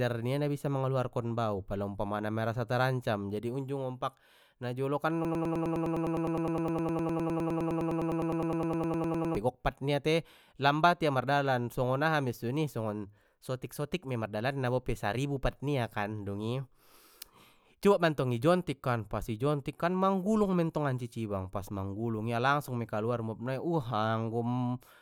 nia na bisa managluarkon bau pala umpamana merasa terancam jadi unjung ompak najolo kan gok pat nia te lambat ia mardalan songon aha mei soni songon sotik sotik mia mardalanna bope saribu pat nia kan dungi, cubo mantong ijontik kan pas i jontik kan manggulung mei ntong ancicibang i pas manggulung ia langsung mei kaluar muap nai uah anggo.